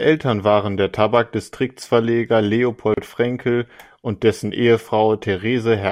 Eltern waren der Tabak-Distrikts-Verlegers "Leopold Fränkel" und dessen Ehefrau "Therese